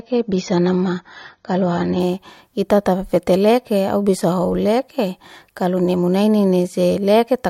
bisa nama, kalo ane itata feteleke aubisa hauleke. Kalo nimunaine se leketa